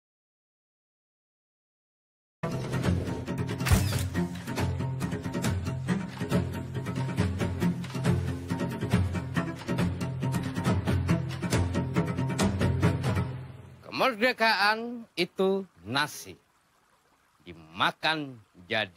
kemerdekaan itu nasi. Dimakan jadi